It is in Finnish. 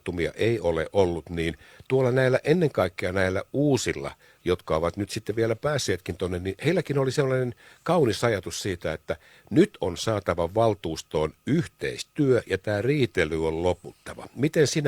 ei ole ollut, niin tuolla näillä ennen kaikkea näillä uusilla, jotka ovat nyt sitten vielä päässeetkin tuonne, niin heilläkin oli sellainen kaunis ajatus siitä, että nyt on saatava valtuustoon yhteistyö ja tämä riitely on loputtava. Miten sinä